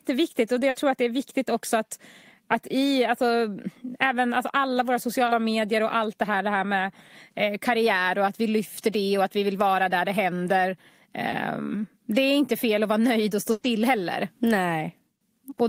jätteviktigt och jag tror att det är viktigt också att att i, alltså, även alltså alla våra sociala medier och allt det här, det här med eh, karriär och att vi lyfter det och att vi vill vara där det händer. Eh, det är inte fel att vara nöjd och stå still heller. Nej. Och,